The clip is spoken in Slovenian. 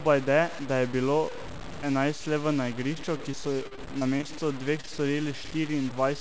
Bajde, da je bilo enajst levov na igrišču, ki so namesto dveh storili štiriindvajset